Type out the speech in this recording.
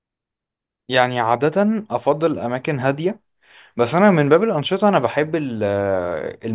يعني عادة أفضل أماكن هادية بس انا من باب الانشطه انا بحب ال- آه،